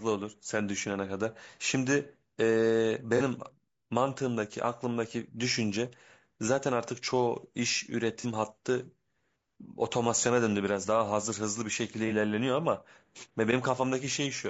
olur sen düşünene kadar. Şimdi ee, benim mantığımdaki, aklımdaki düşünce zaten artık çoğu iş üretim hattı otomasyona döndü biraz daha hazır hızlı bir şekilde ilerleniyor ama ve benim kafamdaki şey şu